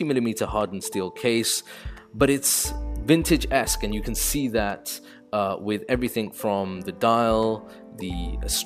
millimeter hardened steel case, but it's vintage-esque and you can see that uh, with everything from the dial the uh,